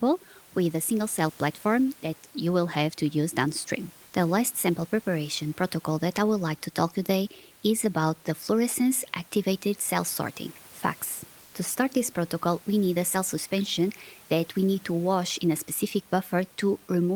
with the single cell platform that you will have to use downstream. The last sample preparation protocol that I would like to talk today is about the fluorescence activated cell sorting, FACS. To start this protocol, we need a cell suspension that we need to wash in a specific buffer to remove